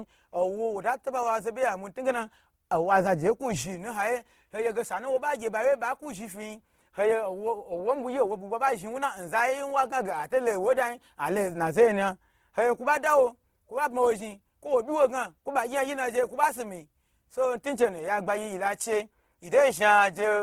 owo wo tatabawa zo be ye amwi nhngena owa zaje ku zhi nu haya sanu wa ba gye ba wyu ba ku zhi fi oye owo bwi gyi owo bugba ba zhni wuna nza yi nwa gnage ato lo wodai alonana ogye kwo ba dawo kwo ba bma wo zhni kwo wo byi wo gna kwo ba gyi yan gyi najeyi kwo ba si myi, so ntin chenu oya gbagyi yila che yito zha je